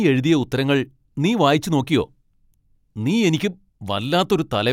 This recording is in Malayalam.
എഴുതിയ ഉത്തരങ്ങൾ നീ വായിച്ച് നോക്കിയോ ? നീ എനിക്ക് വല്ലാത്ത ഒരു